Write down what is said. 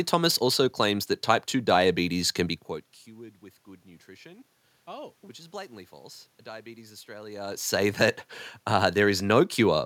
Thomas also claims that type 2 diabetes can be, quote, cured with good nutrition. Oh. Which is blatantly false. Diabetes Australia say that uh, there is no cure